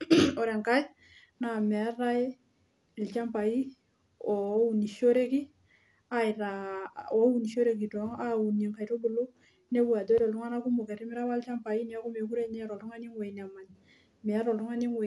ore enkae naa meetai ilchambai ooounishoreki aitaa aunie inkaitubulu ninepu ajo ore iltunganak kumok etimira apa ilchambai neeku meekure ninye eeta oltung'ani ewueji nemany meeta oltung'ani ewueji